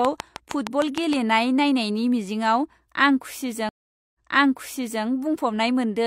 Football गेलेनाय नायनायनि मिजिंआव आं खुसिजों बुंफबनाय मोनदों।